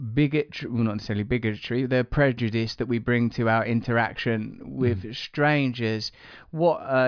bigotry, well, not necessarily bigotry, the prejudice that we bring to our interaction with mm. strangers. What uh,